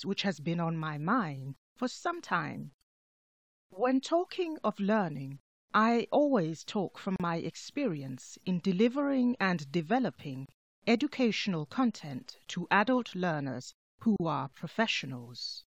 which has been on my mind for some time. When talking of learning, I always talk from my experience in delivering and developing educational content to adult learners who are professionals.